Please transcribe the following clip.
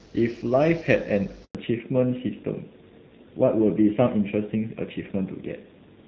if life had an achievement system what would be some interesting achievement to get